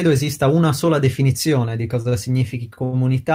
esista una sola definizione di cosa significhi comunità